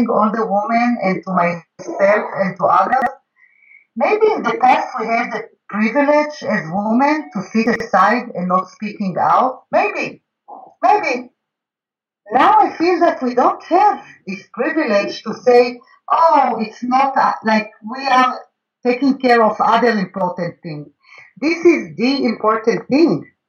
all the women and to myself and to others, maybe in the past we had the privilege as women to sit aside and not speaking out. Maybe, maybe. Now I feel that we don't have this privilege to say, oh, it's not uh, like we are taking care of other important things. This is the important thing.